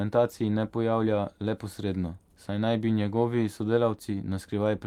dokumentaciji ne pojavlja, le posredno, saj naj bi njegovi sodelavci na skrivaj